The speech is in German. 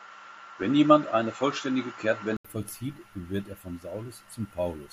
Wenn jemand eine vollständige Kehrtwende vollzieht, wird er vom Saulus zum Paulus.